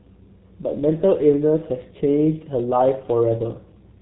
but mental illness has changed her life forever